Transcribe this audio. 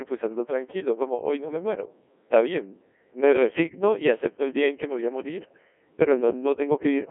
pues ando tranquilo, como hoy no me muero. Está bien. Me resigno y acepto el día en que me voy a morir, pero no, no tengo que vivir